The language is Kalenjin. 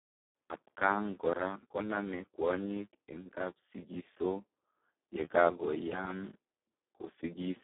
Atkaang koraa konamee kwanyiik eng kapsigisoo yekakoyaam kosigiis